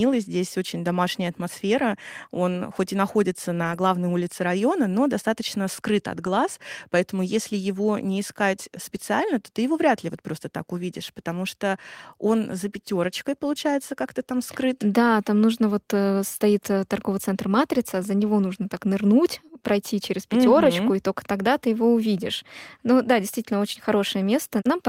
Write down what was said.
милый, здесь очень домашняя атмосфера. Он хоть и находится на главной улице района, но достаточно скрыт от глаз, поэтому если его не искать специально, то ты его вряд ли вот просто так увидишь, потому что он за пятерочкой, получается, как-то там скрыт. Да, там нужно вот э, стоит э, торговый центр «Матрица», за него нужно так нырнуть, пройти через пятерочку, mm и только тогда ты его увидишь. Ну да, действительно, очень хорошее место. Нам